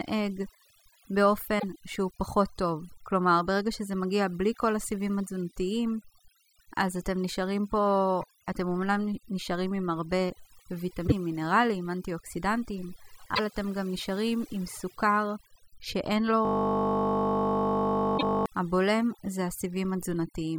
באופן שהוא פחות טוב. כלומר, ברגע שזה מגיע בלי כל הסיבים התזונתיים, אז אתם נשארים פה, אתם אומנם נשארים עם הרבה וויטמינים, מינרלים, אנטי-אוקסידנטים, אתם גם נשארים עם סוכר שאין לו הבולם זה הסיבים התזונתיים.